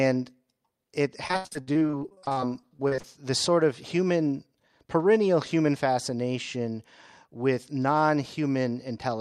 and it has to do um, with the sort of human perennial human fascination with non-human